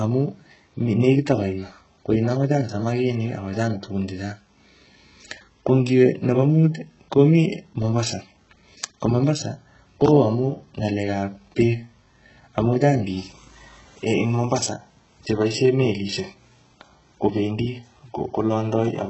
amu nekit ak aino, aino kochang samakinik ak kochang tugun che chang, ko ngiwe nebo muut ii, komi Mombasa ko Mombasa ko oo amu ngalekab beek, amu chang piik eng Mombasa che boisie melisiek kobendi kolondoi ak